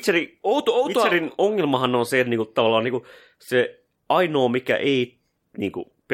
kuin outo, Witcherin ongelmahan on se, että niin kuin, tavallaan niin kuin, se ainoa, mikä ei niin kuin,